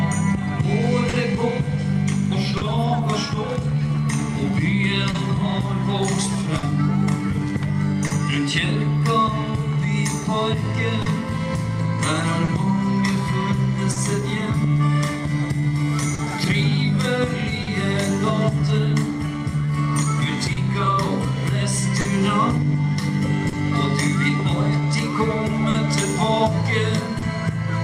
cienko i pojekiem Harmonien funnes ett hjem Trivelige gater